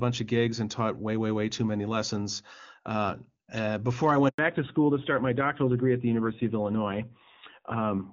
bunch of gigs, and taught way, way, way too many lessons. Uh, uh, before I went back to school to start my doctoral degree at the University of Illinois, um,